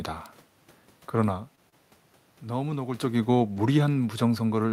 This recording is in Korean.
그러나 너무 노골적이고 무리한 부정선거를